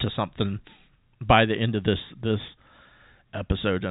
to something by the end of this this episode and